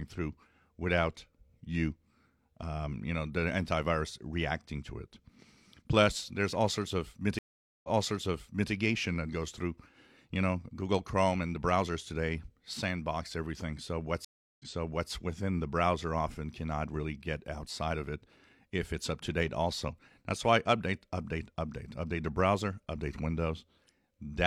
through without you, um, you know, the antivirus reacting to it. Plus, there's all sorts of mitigation that goes through, you know, Google Chrome and the browsers today sandbox everything. So what's within the browser often cannot really get outside of it if it's up to date also. That's why update, update, update. Update the browser, update Windows, that